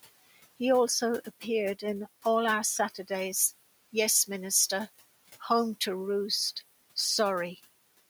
He also appeared in "All Our Saturdays", "Yes Minister", "Home to Roost", "Sorry!